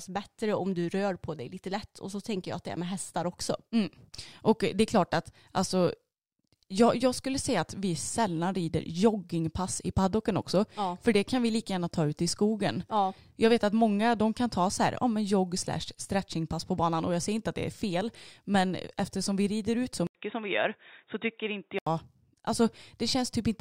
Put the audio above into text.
bättre om du rör på dig lite lätt. Och så tänker jag att det är med hästar också. Mm. Och det är klart att alltså, jag, jag, skulle säga att vi sällan rider joggingpass i paddocken också. Ja. För det kan vi lika gärna ta ut i skogen. Ja. Jag vet att många de kan ta så här, ja, jogg slash stretchingpass på banan och jag säger inte att det är fel. Men eftersom vi rider ut så mycket som vi gör så tycker inte jag, alltså det känns typ inte